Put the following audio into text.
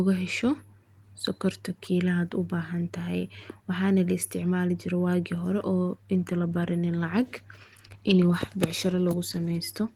ooga hesho sokorta kilaha aad ubahan tahay, waxaana la isticmaali jiray waagi hore oo inta labaranin lacag, in wax becshira lagu sameesto.